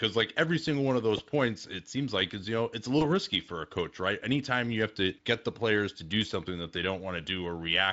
because like every single one of those points, it seems like is, you know, it's a little risky for a coach, right? Anytime you have to get the players to do something that they don't want to do or react